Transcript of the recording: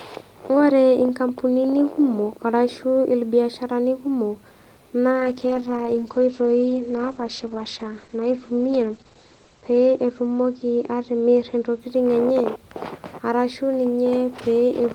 Ore inkampunini kumok, arashu ilbiasharani kumok, naa keata inkoitoi napaashipaasha, naitumiya pee etumoki atimir intokitin enye arashu ninye, pee